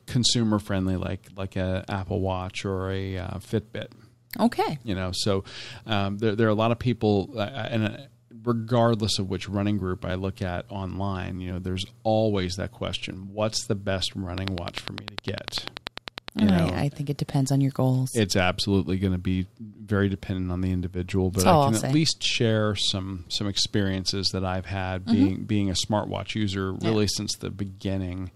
consumer friendly like like a Apple Watch or a uh, Fitbit. Okay. You know, so um, there, there are a lot of people, uh, and uh, regardless of which running group I look at online, you know, there's always that question: What's the best running watch for me to get? You know, I, I, think it depends on your goals. It's absolutely going to be very dependent on the individual, but I can at least share some some experiences that I've had mm-hmm. being being a smartwatch user really yeah. since the beginning